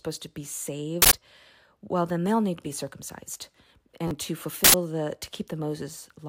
supposed to be saved. Well, then they'll need to be circumcised and to fulfill the, to keep the Moses